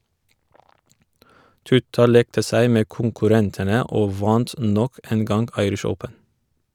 Tutta lekte seg med konkurrentene og vant nok en gang Irish Open.